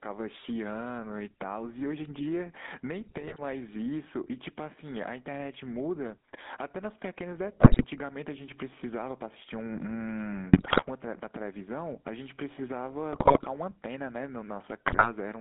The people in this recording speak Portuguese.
ficava chiando e tal. E hoje em dia nem tem mais isso. E, tipo assim, a internet muda até nos pequenos detalhes. Antigamente a gente precisava, para assistir um, um- uma te- da televisão, a gente precisava colocar uma antena, né, na nossa casa. Era